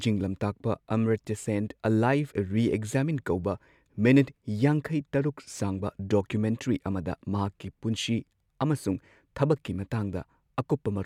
ꯂꯝꯇꯥꯛꯄ Amartya Sen a life reexamined ꯀꯧꯕ minute ꯌꯥꯡꯈꯩ ꯇꯔꯨꯛ ꯁꯥꯡꯕ ꯗꯣꯀꯨꯃꯦꯟꯇꯔꯤ ꯑꯃꯗ ꯃꯍꯥꯛꯀꯤ ꯄꯨꯟꯁꯤ ꯑꯃꯁꯨꯡ ꯊꯕꯛꯀꯤ ꯃꯇꯥꯡꯗ ꯑꯀꯨꯞꯄ